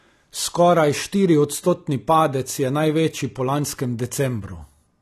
Skoraj štiriodstotni padec je največji po lanskem decembru.